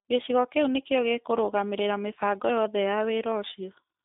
Gĩcigo kĩu nĩkĩo gĩkũrũgamĩrĩra mĩbango yothe ya wĩra ũcio